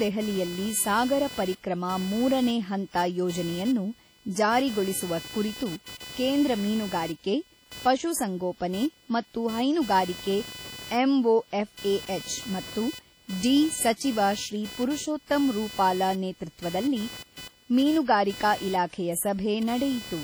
ನವದೆಹಲಿಯಲ್ಲಿ ಸಾಗರ ಪರಿಕ್ರಮ ೩ನೇ ಹಂತ ಯೋಜನೆಯನ್ನು ಜಾರಿಗೊಳಿಸುವ ಕುರಿತು ಕೇಂದ್ರ ಮೀನುಗಾರಿಕೆ, ಪಶು ಸಂಗೋಪನೆ ಮತ್ತು ಹೈನುಗಾರಿಕೆ ಎಂಒಎಫ್ಎಎಚ್ ಮತ್ತು ಡಿ ಸಚಿವ ಶ್ರೀ ಪರಶೋತ್ತಮ್ ರೂಪಾಲ ನೇತೃತ್ವದಲ್ಲಿ ಮೀನುಗಾರಿಕಾ ಇಲಾಖೆಯ ಸಭೆ ನಡೆಯಿತು.